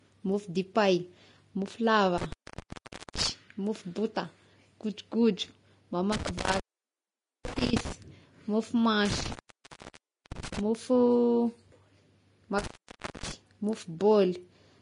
mofo dipay, mofo lava, mofo bota, godrogodro, mofo mansy, mofo mofo bôly,